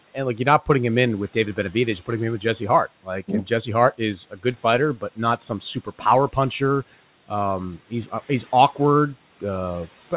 and like you're not putting him in with David Benavidez, you're putting him in with Jesse Hart. Like, mm and mm-hmm. Jesse Hart is a good fighter, but not some super power puncher. Um, he's uh, he's awkward. Uh, but